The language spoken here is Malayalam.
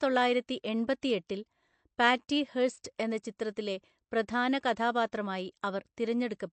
ആയിരത്തിതൊള്ളയിരത്തിഎൺപത്തിഎട്ടിൽ പാറ്റി ഹെർസ്റ്റ് എന്ന ചിത്രത്തിലെ പ്രധാന കഥാപാത്രമായി അവർ തിരഞ്ഞെടുക്കപ്പെട്ടു.